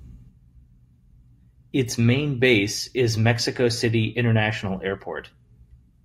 Its main base is Mexico City International Airport.